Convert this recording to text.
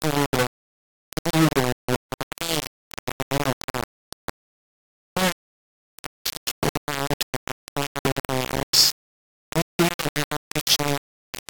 gidhiyudo gidhiyudo duoko mang'eny kendo gino dhimiyogi puonj, mae en gima miyo keto tich bedo mayot kendo puonjo bedo mayot, nyithindo neno pichni kendo